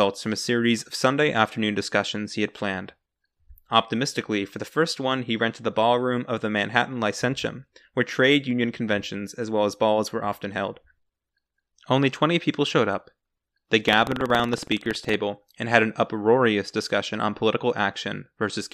results from a series of Sunday afternoon discussions he had planned, Optimistically, for the first one, he rented the ballroom of the Manhattan Lyceum, where trade union conventions as well as balls were often held. Only 20 people showed up. They gathered around the speaker's table and had an uproarious discussion on political action versus